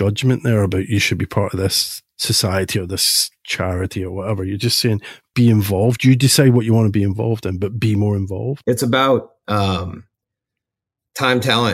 judgment there about you should be part of this society or this charity or whatever. You're just saying be involved. You decide what you want to be involved in, but be more involved. It's about um, time, talent,